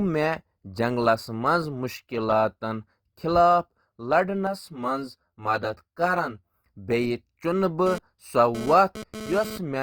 مےٚ حِفاظتس منٛز مدتھ